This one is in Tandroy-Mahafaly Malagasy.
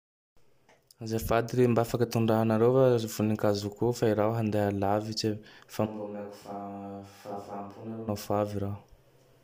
Azafady rehe. Mba afaky tondrahanareo va vonikazoko io fa i raho handeha lavitse. Fa mba omeko fa-fahafaham-po nareo nao fa avy raho.